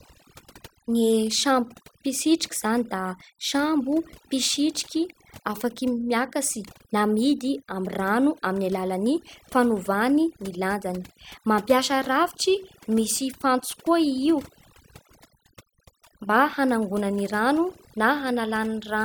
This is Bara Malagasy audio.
Ny sambo mpisitriky zany da sambo mpisitriky afaky miakatsy na midy amy rano amin'ny alalan'ny fanovany ny lanjany. Mampiasa rafitsy misy fantso koa i io mba hanangonany rano na hanalany ny rano.